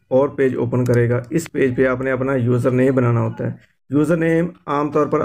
और page open करेगा इस पेज पे आपने अपना यूज़र नेम बनाना होता है यूज़र नेम आमतौर पर